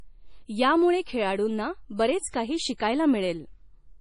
यामुळे खेळाडूंना बरेच काही शिकायला मिळेल.